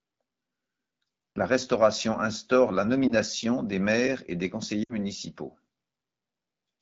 La Restauration instaure la nomination des maires et des conseillers municipaux.